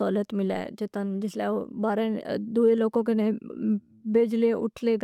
سہولت ملے جتن جسلے باراں اے دولوکوں کنے بیجلے اٹھلے